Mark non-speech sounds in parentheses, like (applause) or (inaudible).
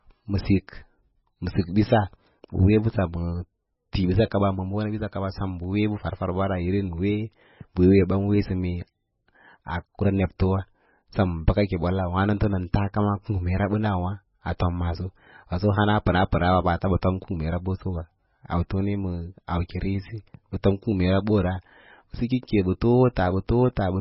(noise) ma sik biss bə wee mbəss məə tiibiss kaba ma ɓonaɓiss kaba ɓə wee ufarfarwa ɓoso ɓən bə ən weesə mee a kura nebtowa sem bəka ke ɓolla wǎnəfonən tas kaura kuungmeera ɓənawa a fom maaso hana pəraa pəraa wa ɓaats bə tomo kung mee ra ɓosowa qufowen bə níí məə alkene ꞌisi bə fom kun meera ɓosa, bə siki ke ɓə foo ǔwǎ ta ɓə tí ɓə foo ūwá ta bə